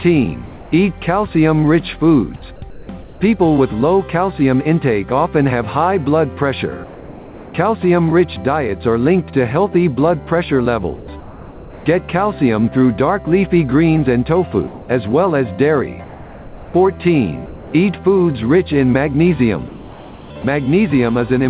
13. Eat calcium-rich foods. People with low calcium intake often have high blood pressure. Calcium-rich diets are linked to healthy blood pressure levels. Get calcium through dark leafy greens and tofu, as well as dairy. 14. Eat foods rich in magnesium. Magnesium is an